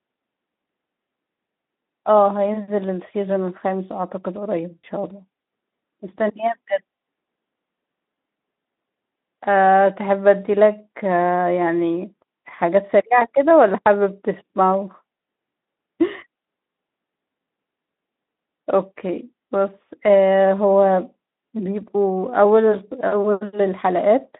اه هينزل السيزون الخامس اعتقد قريب ان شاء الله مستنياك أه تحب ادي لك أه يعني حاجات سريعة كده ولا حابب تسمعه اوكي بص آه هو بيبقوا اول اول الحلقات